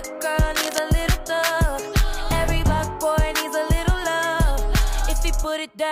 girl needs a little thug Every black boy needs a little love If he put it